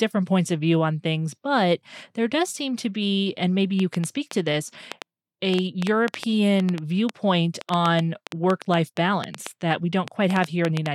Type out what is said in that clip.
different points of view on things, but there does seem to be, and maybe you can speak to this, a European viewpoint on work life balance that we don't quite have here in the United